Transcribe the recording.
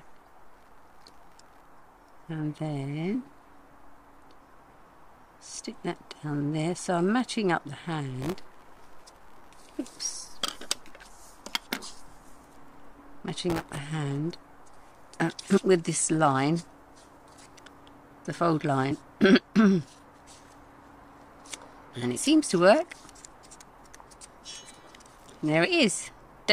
And then stick that down there. So I'm matching up the hand. Oops. Matching up the hand uh, with this line, the fold line. and it seems to work. And there it Da